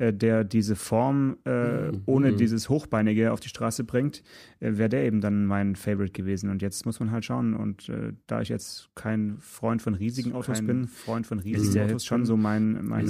äh, der diese Form äh, mhm. ohne mhm. dieses Hochbeinige auf die Straße bringt, äh, wäre der eben dann mein Favorite gewesen. Und jetzt muss man halt schauen. Und äh, da ich jetzt kein Freund von riesigen Autos bin, mhm. ist der jetzt schon so mein, mein,